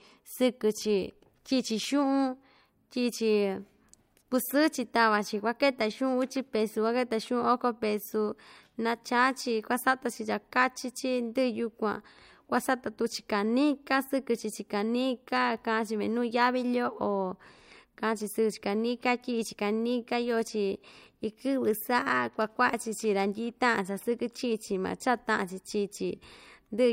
sɨkɨ‑chi tyi'i‑chi xu'un tyi'i‑chi kusɨɨ‑chi tava‑chi kuaketa xu'un uchi pesu kuaketa xu'un oko peso na chaa‑chi kuasata‑chi chakachi‑chi ndɨ'ɨ yukuan kuasata tuku‑chi kanina sɨkɨ‑chi chin kanika kaan‑chi minu yavi lyo'o kaan‑chi sɨkɨ‑chi kanika tyi'i‑chi kanika yoo‑chi ikɨ'vɨ sa'a kuakua'a‑chi chii randyi'i ta'an chasɨkɨ chi'in‑chi ma cha'a ta'an‑chi chii‑chi ndɨ'ɨ